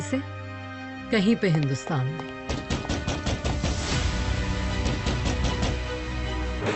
से कहीं पे हिंदुस्तान में